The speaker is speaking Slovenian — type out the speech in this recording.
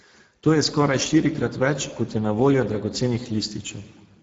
To je skoraj štirikrat več kot je na voljo dragocenih lističev.